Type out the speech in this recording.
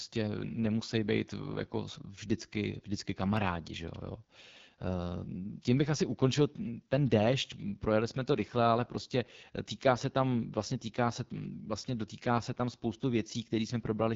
prostě nemusí být jako vždycky, vždycky kamarádi, že jo. Eh, tím bych asi ukončil ten déšť, projeli jsme to rychle, ale prostě týká se tam, vlastně týká se, vlastně dotýká se tam spoustu věcí, které jsme probrali